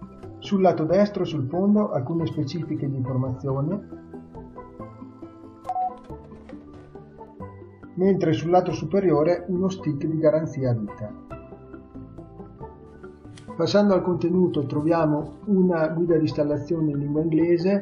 Sul lato destro, sul fondo, alcune specifiche di informazioni, mentre sul lato superiore uno stick di garanzia a vita. Passando al contenuto troviamo una guida di installazione in lingua inglese,